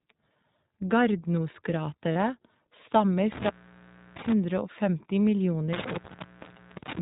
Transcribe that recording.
Gardnoskrateret stammer 650 millioner